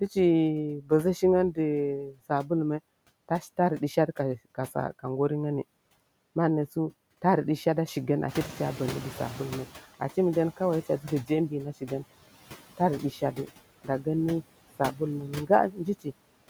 tɨchi bəzə shingən dɨɨ sabulunə tashi – taridi shadɨ ka shi – ka sab-ka nggoringənnɨ, manətsu ta rɨdi shadɨ ashigənni achi ttcha bəni dɨ sabulumə, achi mɨndən kawai hɨcha dzi hɨjə’a mbi’inəa shigən ta rɨdi shadɨ nda gənni sabulumə ngga njichi